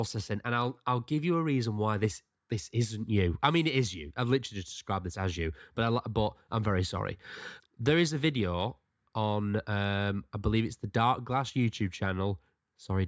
processing, and I'll I'll give you a reason why this this isn't you. I mean, it is you. I've literally just described this as you, but I, but I'm very sorry. There is a video on um, I believe it's the Darkglass YouTube channel. Sorry,